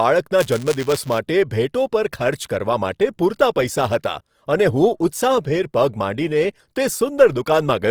બાળકના જન્મદિવસ માટે ભેટો પર ખર્ચ કરવા માટે પૂરતા પૈસા હતા અને હું ઉત્સાહભેર પગ માંડીને તે સુંદર દુકાનમાં